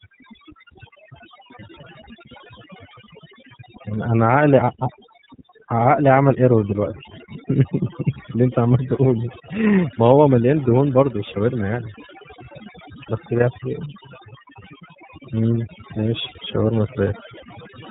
انا انا عقلي ع- عقلي عمل ايرور دلوقتي في اللي انت عمال تقوله ما هو مليان دهون برضه الشاورما يعني بس بس امم ماشي شاورما فراخ